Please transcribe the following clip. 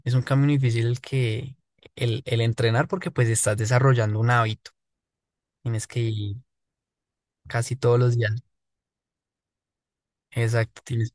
Es un camino difícil el que el, el entrenar porque pues estás desarrollando un hábito. Tienes que ir casi todos los días. Exacto, tienes